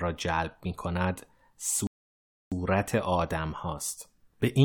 را جلب می کند صورت آدم هاست. به